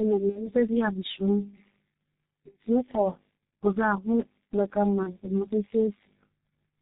yi no mu na wiadze nyinara yi nam dzi, ͻsan so yɛ kwan kor a ͻma nkorͻfo bi tse